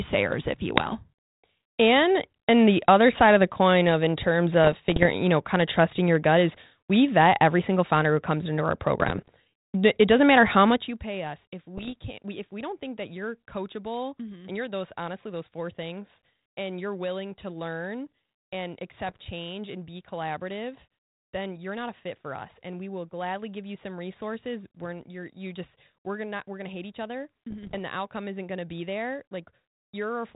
naysayers, if you will. And and the other side of the coin of in terms of figuring, you know, kind of trusting your gut is we vet every single founder who comes into our program. It doesn't matter how much you pay us if we can't. We, if we don't think that you're coachable mm-hmm. and you're those honestly those four things, and you're willing to learn and accept change and be collaborative, then you're not a fit for us and we will gladly give you some resources we're you're you just we're gonna not, we're gonna hate each other mm-hmm. and the outcome isn't gonna be there like you're a